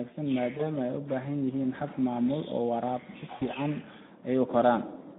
wanaagsan maadaama ay u baahan yihiin hab maamul iyo waraab fiican si ay u koraan.